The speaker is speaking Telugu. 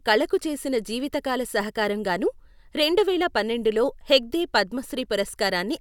కళకు చేసిన జీవితకాల సహకారం గాను రెండువేల పన్నెండులో హెగ్డే పద్మశ్రీ పురస్కారాన్ని